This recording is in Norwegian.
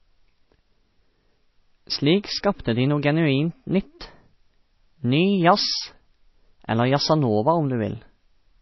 Slik skapte de noe genuint nytt - ny jazz, eller jazzanova, om du vil.